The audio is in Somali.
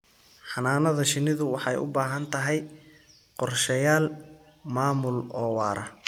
Xannaanada shinnidu waxay u baahan tahay qorshayaal maamul oo waara.